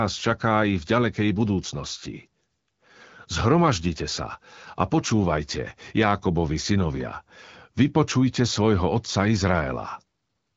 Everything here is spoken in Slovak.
vás čaká i v ďalekej budúcnosti – Zhromaždite sa a počúvajte, Jákobovi synovia, vypočujte svojho otca Izraela.